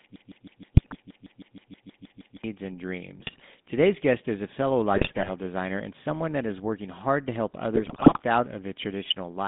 needs and dreams. Today's guest is a fellow lifestyle designer and someone that is working hard to help others opt out of the traditional